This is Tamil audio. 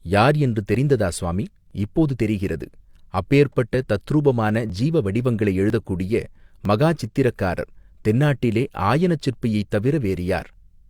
யார் என்று தெரிந்ததா சுவாமி இப்போது தெரிகிறது அப்பேர்ப்பட்ட தத்ரூபமான ஜீவ வடிவங்களை எழுதக்கூடிய மகா சித்திரக்காரர் தென்னாட்டிலே ஆயனச் சிற்பியைத் தவிர வேறு யார்.